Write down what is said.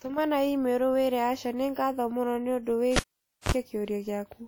tũmana i-mīrū wĩĩre Asha nĩ ngatho mũno nĩ ũndũ wĩĩgiĩ kĩũria gĩaku.